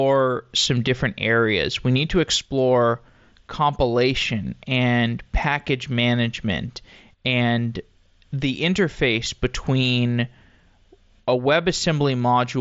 some different areas. We need to explore compilation and package management and the interface between a WebAssembly module